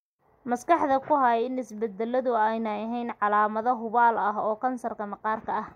Maskaxda ku hay in isbeddeladu aanay ahayn calaamad hubaal ah oo kansarka maqaarka ah.